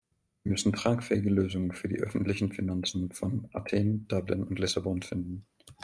Wir müssen tragfähige Lösungen für die öffentlichen Finanzen von Athen, Dublin und Lissabon finden.